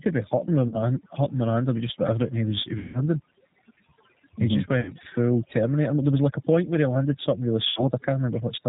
to be hurting with Miranda, hurting Miranda with just about everything he was he was landing. He mm-hmm. just went full Terminator. There was like a point where he landed something really solid. I can't remember what